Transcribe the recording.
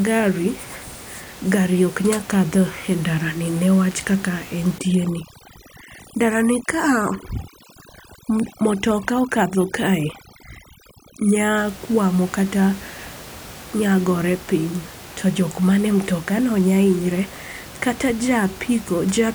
gari, gari ok nya kadho e ndarani niwach kaka entieni. Ndarani ka motoka okadho kae, nya kwamo kata nyagore piny to jok mane mtokano nya hinyore, kata ja apiko ,ja